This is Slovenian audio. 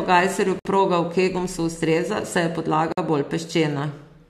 Gajserju proga v Kegumsu ustreza, saj je podlaga bolj peščena.